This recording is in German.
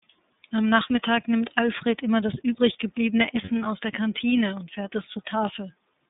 Am Nachmittag nimmt Alfred immer das übrig gebliebene Essen aus der Kantine und fährt es zur Tafel.